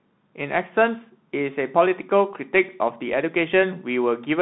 in essence it's a political critique of the education we were given